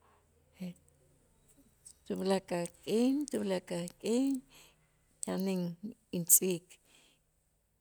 tulaak' a' k'in tulaak' a' k'in yanen intz'iik